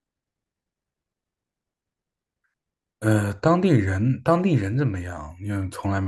呃，当地人当地人怎么样？因为从来